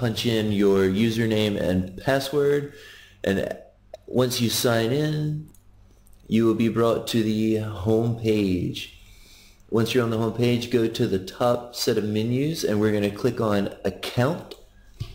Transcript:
punch in your username and password. And once you sign in, you will be brought to the home page. Once you're on the home page, go to the top set of menus and we're going to click on account.